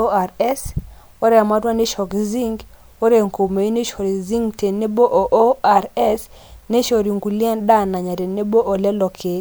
ORS, ore ematua neishooki zinc, ore enkumoi neishori zinc tenebo o ORS, neishori inkulie endaa nanya tenebo olelo keek